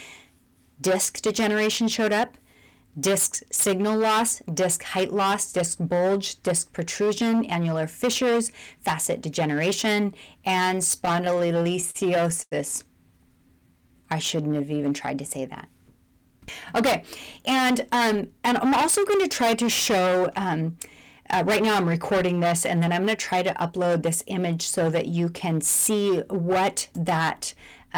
Disc degeneration showed up disc signal loss, disc height loss, disc bulge, disc protrusion, annular fissures, facet degeneration, and spondylolisthesis. I shouldn't have even tried to say that. Okay, and um, and I'm also going to try to show. Um, uh, right now, I'm recording this, and then I'm going to try to upload this image so that you can see what that